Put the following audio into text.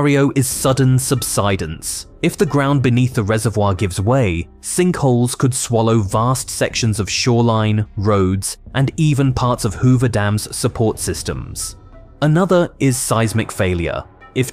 is sudden subsidence. If the ground beneath the reservoir gives way, sinkholes could swallow vast sections of shoreline, roads, and even parts of Hoover Dam's support systems. Another is seismic failure. If